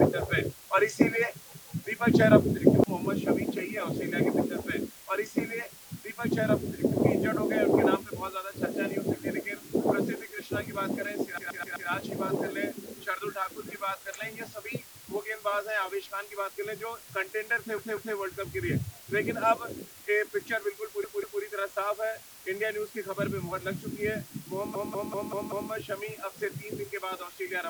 pictures में और इसीलिए दीपक चेहरा मोहम्मद शमी चाहिए ऑस्ट्रेलिया के पिक्चर्स में और इसीलिए दीपक चेहरा क्योंकि इंजर्ड हो गए उनके नाम पे बहुत ज्यादा चर्चा नहीं हो सकती लेकिन प्रसिद्ध कृष्णा की बात करें सिराज की बात कर लें शार्दुल ठाकुर की बात कर लें ये सभी वो गेंदबाज हैं आवेश खान की बात कर लें जो कंटेंडर थे वर्ल्ड कप के लिए लेकिन अब ये पिक्चर बिल्कुल पूरी तरह साफ है इंडिया न्यूज की खबर पे मुहर लग चुकी है मोहम्मद शमी अब से तीन दिन के बाद ऑस्ट्रेलिया